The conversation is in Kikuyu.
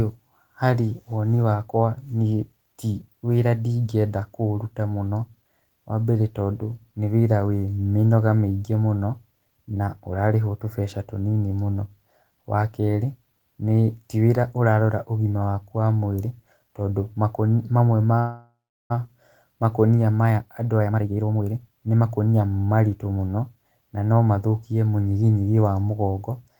harĩ woni wakwa ti wĩra ingĩenda kũũruta mũno, wa mbere, nĩ tondũ nĩ wĩra wĩ mĩnoga mĩingĩ mũno, na ũrarĩhwo tũbeca tũnini mũno, wakerĩ, ti wĩra ũrarora ũgima waku wa mwĩrĩ , tondũ makũ makunia mamwe maya maraigĩrĩrwo mwĩrĩ , nĩ makunia maritũ mũno na no mathũkie mũnyiginyigi wa mũgongo,